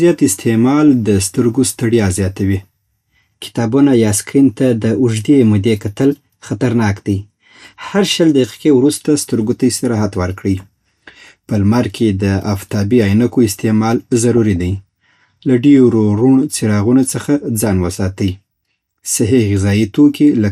زیات استعمال د سترګو ستړیا زیاتوي. کتابتون یا سکرین ته د اوږدې مودې کتل خطرناک دي. هر شل دقیقې وروسته سترګو ته استراحت ورکړئ. په لمر کې د افتابي عینکو استعمال ضروري دی. له ډېرو روڼ څراغونو څخه ځان وساتئ. صحیح غذایي توکي، لکه